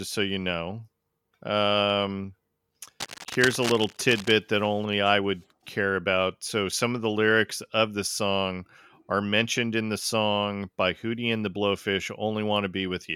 just so you know. Um, here's a little tidbit that only I would care about. So some of the lyrics of the song are mentioned in the song by Hootie and the Blowfish "Only Want to Be with